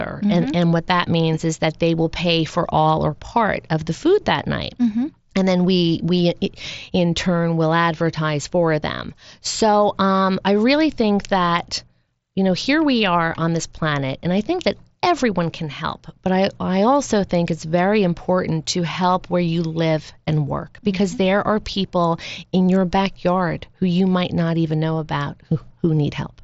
Mm-hmm. And, and what that means is that they will pay for all or part of the food that night. Mm-hmm and then we we in turn will advertise for them. So um, I really think that you know here we are on this planet, and I think that everyone can help. But I I also think it's very important to help where you live and work because mm-hmm. there are people in your backyard who you might not even know about who who need help.